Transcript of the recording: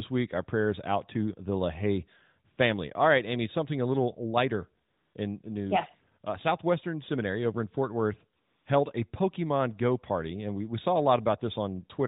this week. Our prayers out to the LaHaye family. All right, Amy, something a little lighter in news. Yes. Southwestern Seminary over in Fort Worth held a Pokemon Go party, and we, we saw a lot about this on Twitter